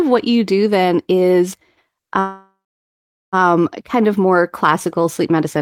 of what you do then is um, kind of more classical sleep medicine,